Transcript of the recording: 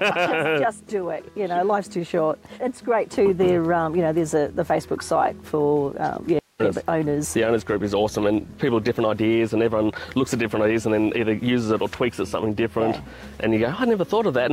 just, just, do it. You know, life's too short. It's great too. There, um, you know, there's a the Facebook site for um, yeah owners. owners. The owners group is awesome, and people have different ideas, and everyone looks at different ideas, and then either uses it or tweaks it something different, yeah. and you go, oh, I never thought of that